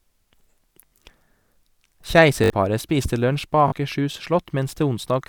Keiserparet spiste lunsj på Akershus slott, mens det onsdag